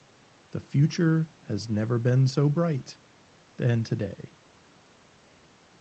The future has never been so bright than today.